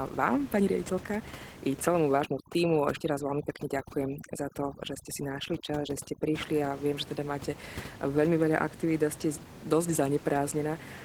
vám, pani rejiteľka, i celému vášmu týmu ešte raz veľmi pekne ďakujem za to, že ste si našli čas, že ste prišli a viem, že teda máte veľmi veľa aktivít a ste dosť zanepráznená